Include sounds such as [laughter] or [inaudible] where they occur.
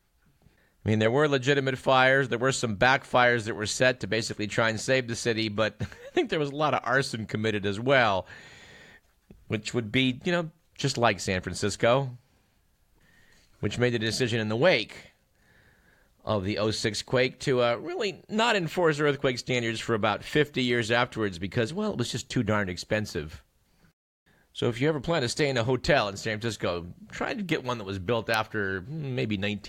I mean, there were legitimate fires. There were some backfires that were set to basically try and save the city, but [laughs] I think there was a lot of arson committed as well, which would be, you know, just like San Francisco, which made the decision in the wake of the 06 quake to uh, really not enforce earthquake standards for about 50 years afterwards because, well, it was just too darned expensive. So if you ever plan to stay in a hotel in San Francisco, try to get one that was built after hmm, maybe